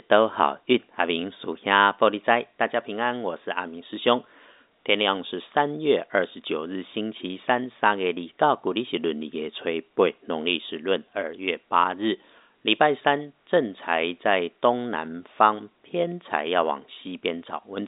都好运，阿明属下玻璃斋，大家平安，我是阿明师兄。天亮是三月二十九日，星期三，三月礼拜五，你是论历的吹背，农历是闰二月八日，礼拜三。正财在东南方，偏财要往西边找，文